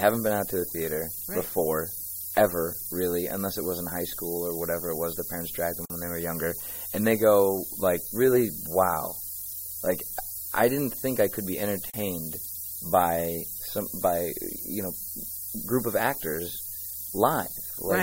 haven't been out to a theater right. before ever really unless it was in high school or whatever it was their parents dragged them when they were younger and they go like really wow like i didn't think i could be entertained by some by you know group of actors live. Like,